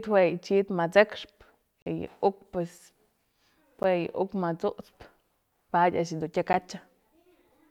juë chid më t'sëkx y yë uk pues jue yë uk më t'sutspë.